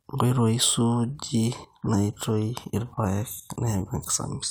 Enkoitoi suuji naitoi irr`paek nayau enkisamis